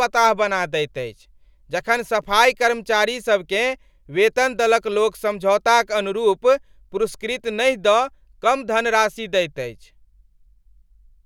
बताह बना दैत अछि जखन सफाइ कर्मचारी सबकेँ वेतन दलक लोक समझौताक अनुरूप पुरस्कृत नहि दऽ कम धनराशि दैत अछि।